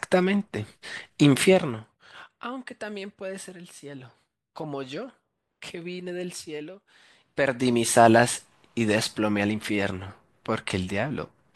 Exactamente. Infierno. Aunque también puede ser el cielo. Como yo, que vine del cielo, perdí mis alas y desplomé al infierno, porque el diablo